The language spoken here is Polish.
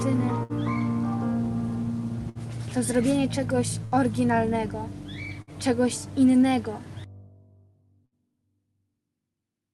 rutyny to zrobienie czegoś oryginalnego, czegoś innego.